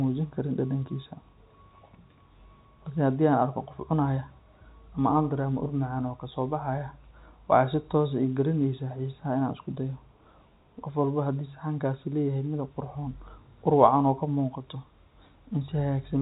muujin karin dhadhankiisa, balse haddii aan arko qof cunaya ama aan dareemo ur macaan oo kasoo baxaya, waxa ay si toos ah ii gelinaysaa xiisaha in aan isku dayo. Qof walba wuxuu leeyahay dhadhan gaar ah iyo xusuuso la xiriira cuntada, markaa haddii saxankaasi leeyahay midab qurxoon, ur wacan oo ka muuqato in si hagaagsan